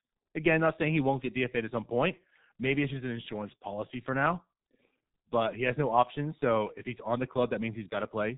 Again, not saying he won't get DFA'd at some point. Maybe it's just an insurance policy for now, but he has no options. So if he's on the club, that means he's got to play